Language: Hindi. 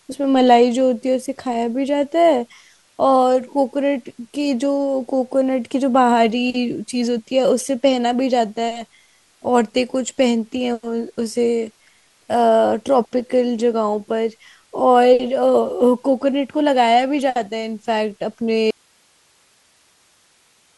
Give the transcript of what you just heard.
उसमें मलाई जो होती है उसे खाया भी जाता है और कोकोनट की जो कोकोनट की जो बाहरी चीज होती है उसे पहना भी जाता है औरतें कुछ पहनती हैं उ- उसे ट्रॉपिकल जगहों पर और कोकोनट को लगाया भी जाता है इनफैक्ट अपने